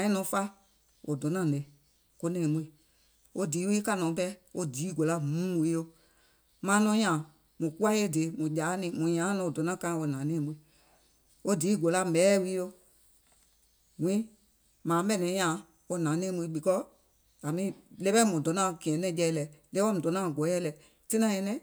nɔŋ fa wò donàŋ hnè ko nɛ̀ɛ̀ŋ muìŋ, wo dìii wii kȧnɔ̀ɔŋ pɛɛ, wo dìii gòla hìiìm wii yo, mauŋ nɔŋ nyààŋ, mùŋ kuwa e dèè mùŋ jààauŋ nìŋ wò donàŋ kaaìŋ wo hnàŋ nɛ̀ɛ̀ŋ muìŋ. Wo diì gòla ɓɛ̀ɛɛ̀ɛ̀ wii yo, wii, màuŋ ɓɛ̀nɛ̀ŋ nyàaŋ wo hnàŋ nɛ̀ɛ̀ŋ muìŋ, because i main, ɗeweɛ̀ mùŋ douŋ nàŋ kìɛ̀ŋ nɛ̀ŋjeɛ̀ lɛ, ɗeweɛ̀ùm do nàuŋ gɔɔyɛ̀ lɛ, tiŋ nàŋ nyɛnɛŋ